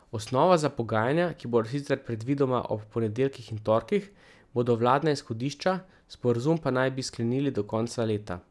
Osnova za pogajanja, ki bodo sicer predvidoma ob ponedeljkih in torkih, bodo vladna izhodišča, sporazum pa naj bi sklenili do konca leta.